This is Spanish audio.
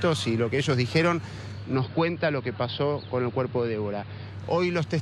y lo que ellos dijeron nos cuenta lo que pasó con el cuerpo de Débora. Hoy los